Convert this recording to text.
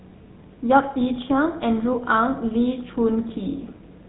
Yap Ee Chian Andrew Ang and Lee Choon Kee